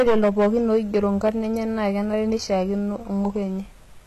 lelo pookin oigero nkarn enye naa kenare neishakenoo ng'ok enye